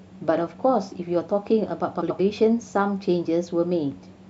but of course if you're talking about population some changes were made